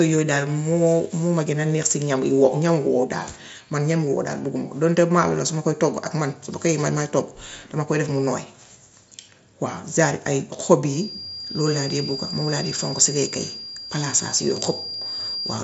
yooy daal moo moo ma gën a neex si ñam yu wow, ñam wu wow. Man ñam wu wow daal bugguma ko, donte maalo la su ma koy toggu ak, su nekkee maay toggu dama koy def mu nooy waaw genre i ay xob yii. Lool laa dee bugga, moom laa dee fonk si lekka yi palaasaas yooyu xob. Waaw